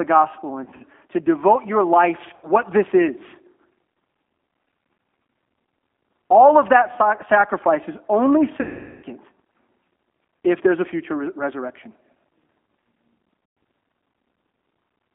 the gospel and to, to devote your life what this is. All of that sacrifice is only significant if there's a future re- resurrection.